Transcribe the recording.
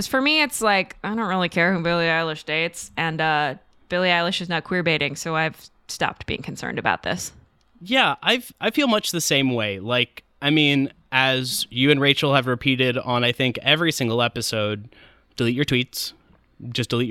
for me, it's like I don't really care who Billie Eilish dates, and uh, Billie Eilish is not queer baiting, so I've stopped being concerned about this. Yeah, I I feel much the same way. Like, I mean, as you and Rachel have repeated on I think every single episode, delete your tweets. Just delete